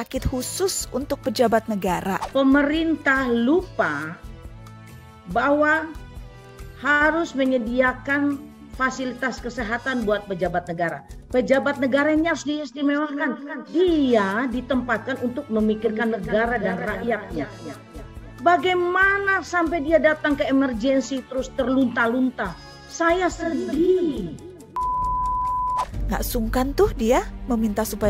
sakit khusus untuk pejabat negara. Pemerintah lupa bahwa harus menyediakan fasilitas kesehatan buat pejabat negara. Pejabat negara ini harus diistimewakan. Dia ditempatkan untuk memikirkan negara dan rakyatnya. Bagaimana sampai dia datang ke emergensi terus terlunta-lunta? Saya sedih. Gak sungkan tuh dia meminta supaya